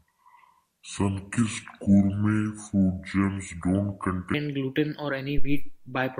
Sunkist Gourmet Fruit Gems don't contain Gluten, or any wheat by-product